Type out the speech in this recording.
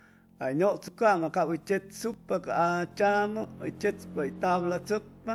hay nʉchsucaam a cap chetsucpa ca achamʉ hʉy chechpa hʉy tabla chʉcpa